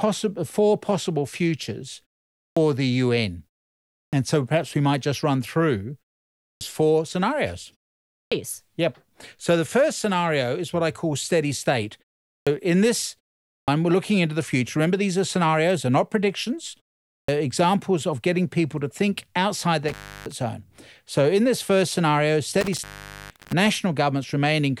possi- four possible futures for the UN. And so perhaps we might just run through those four scenarios. Please. Yep. So the first scenario is what I call steady state. So in this one, we're looking into the future. Remember, these are scenarios, they're not predictions. They're examples of getting people to think outside their zone. So in this first scenario, steady national governments remain in